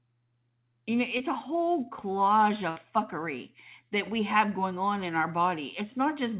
You know, it's a whole collage of fuckery that we have going on in our body. It's not just